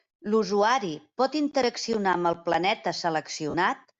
L'usuari pot interaccionar amb el planeta seleccionat